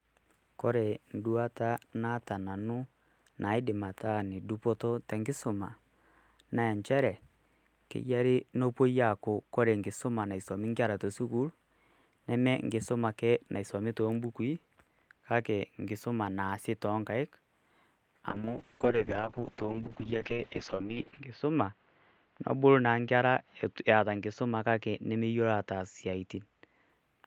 Kore nduata naata nanu naidim ataa ene dupoto tenkisuma ,naa enchere keyiare nepuoi ayaku kore enkisuma naisumi inkera te sukuul, neme enkisuma ake naisomi too imbukui, kake enkisuma naasi too inkaik, amu ore peaku too imbukui ake eisomi enkisuma, nebulu naake inkera eata enkisuma kake meyiolo ataas isiaitin